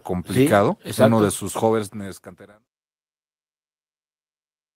complicado uno de sus jóvenes canteranos Ediair Ortega